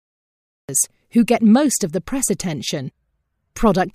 who get most of the press attention, product